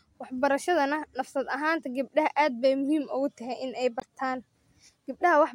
wax barashada nah nafsiahan gabdaha ad bay muhim ogutehe inay bartan gabdaha